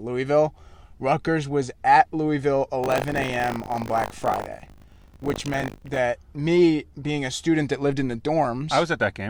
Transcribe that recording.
Louisville Rutgers was at Louisville 11 a.m. on Black Friday, which meant that me being a student that lived in the dorms, I was at that game.